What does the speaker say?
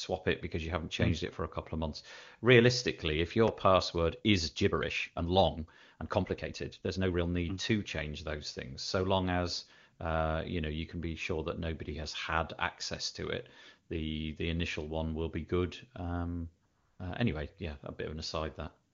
swap it because you haven't hmm. changed it for a couple of months. Realistically, if your password is gibberish and long, and complicated, there's no real need mm. to change those things so long as uh, you know you can be sure that nobody has had access to it. The the initial one will be good. Um, uh, anyway, yeah, a bit of an aside that.